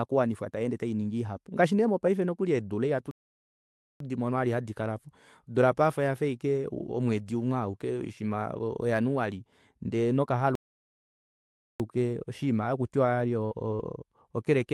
noinakuwanifwa tayeende tainingi ihapu ngaashi nee mopaife nokuli eedula ihatu imono vali hadi kalako odula paife oyafa ashike omwedi umwe auke oshinima o januali ndee nokahaluke oshinima otakutiwa vali